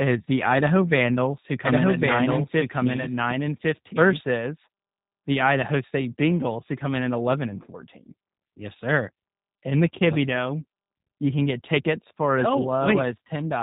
is the Idaho Vandals, who come in at 9 and 15 versus the Idaho State Bengals who come in at 11 and 14. Yes, sir. In the Dome, you can get tickets for as oh, low wait. as ten dollars.